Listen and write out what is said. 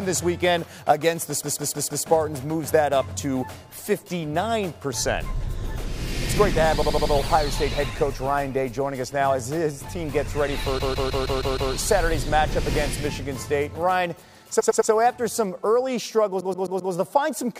this weekend against the Spartans moves that up to 59% great to have Ohio State head coach Ryan Day joining us now as his team gets ready for Saturday's matchup against Michigan State. Ryan, so after some early struggles to find some